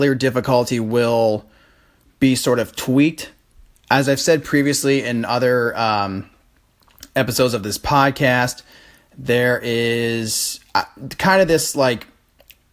difficulty will be sort of tweaked. As I've said previously in other um, episodes of this podcast, there is uh, kind of this like